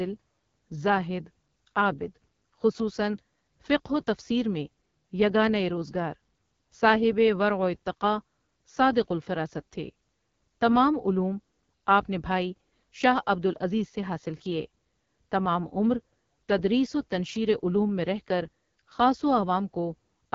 زاہد، عابد خصوصاً فقہ و تفسیر میں یگانۂروزگار، صاحبِ ورع واتقاء صادق الفراست تھے، تمام علوم آپ نے بھائی شاہ عبد العزیز سے حاصل کیے، تمام عمر تدریس و تنشیر علوم میں رہ کر خاص و عوام کو